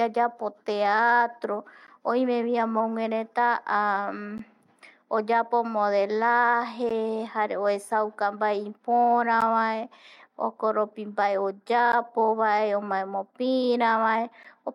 yayapo teatro oimevi amoguereta oyapo modelaje jare oesauka mbae ipopöravae, jokoropi mbae oyapo vae omaemopïravae